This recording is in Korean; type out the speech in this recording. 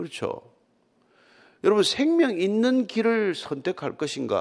그렇죠. 여러분 생명 있는 길을 선택할 것인가?